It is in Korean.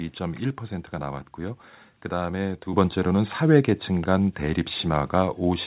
62.1%가 나왔고요. 그 다음에 두 번째로는 사회 계층 간 대립 심화가